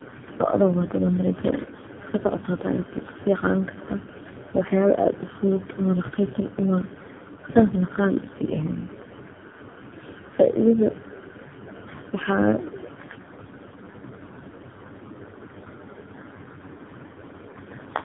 oo adigoo wadada mareeso iska socoto hadaa aragto waa iskasii qadan kartaa waxyaala aad ufudud una raqiisan saas nah qaal usii aheen waxaa